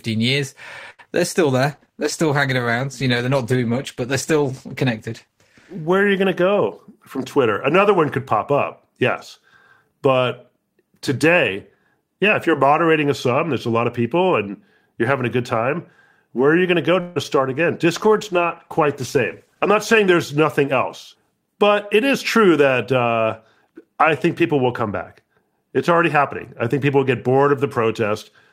15 years. They're still there. They're still hanging around. You know, they're not doing much, but they're still connected. Where are you going to go from Twitter? Another one could pop up, yes. But today, yeah, if you're moderating a sub, there's a lot of people and you're having a good time, where are you going to go to start again? Discord's not quite the same. I'm not saying there's nothing else, but it is true that. Uh, I think people will come back. It's already happening. I think people will get bored of the protest